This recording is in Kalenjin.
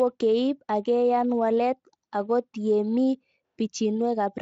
keip akeyan walet akot yee mii pichinwek ab